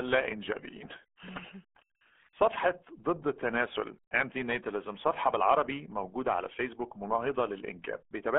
اللا انجابيين صفحة ضد التناسل انتي ناتاليزم صفحة بالعربي موجودة على فيسبوك مناهضة للإنجاب بيتابعها